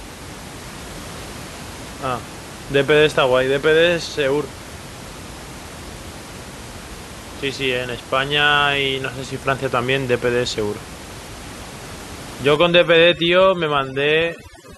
Ah. DPD está guay. DPD es Seur. Sí, sí, en España y no sé si Francia también, DPD es Seur. Yo con DPD, tío, me mandé...